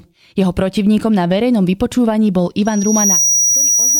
Jeho protivníkom na verejnom vypočúvaní bol Ivan Rumana, ktorý